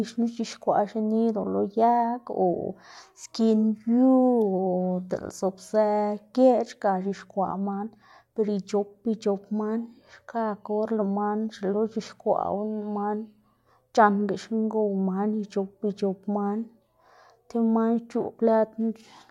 knu c̲h̲ixkwaꞌ xinido lo yag o skin yu o diꞌl zobzë geꞌc̲h̲ ga c̲h̲ixkwaꞌ man ber ic̲h̲op ic̲h̲op man xkakga or lëꞌ man xielo c̲h̲ixkwaꞌwu lëꞌ man c̲h̲anga xingow man ic̲h̲op ic̲h̲op man, tib man xc̲h̲oꞌb lëd